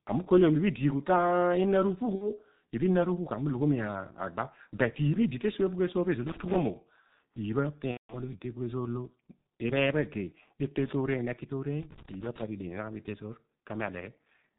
Aar ukolio ibha idiighu tinon arubhugho ibha inon arubhugh ami utuedio agba nut ibha idi te suo ezor no tughom o ibheebh ageiy nepel toreiny neki tooreiny ibha pari dien inam ibha idi tezoor kaami adeghe